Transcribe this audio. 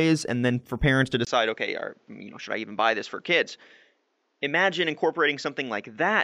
and then for parents to decide, okay, are, you know, should I even buy this for kids? Imagine incorporating something like that